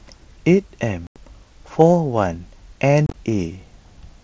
eight M four one N A